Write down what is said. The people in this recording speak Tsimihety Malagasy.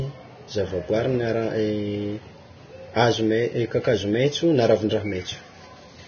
zavaboary ara hazo me- kakazo mentso na ravin-draha mentso.